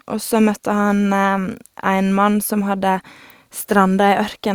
Og så møtte han en mann som hadde stranda i ørkenen.